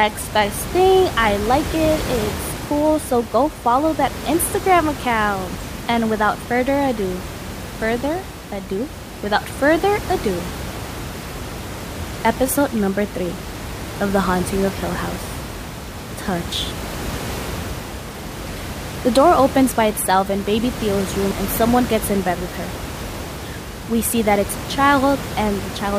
next best thing. I like it. It's cool. So go follow that Instagram account. And without further ado, further ado, without further ado, episode number three of The Haunting of Hill House. Touch. The door opens by itself in baby Theo's room, and someone gets in bed with her. We see that it's a child, and the child